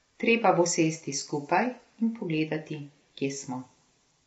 Treba bo sesti skupaj in pogledati, kje smo.